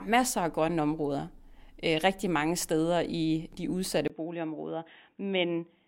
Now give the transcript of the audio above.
masser af grønne områder, øh, rigtig mange steder i de udsatte boligområder, men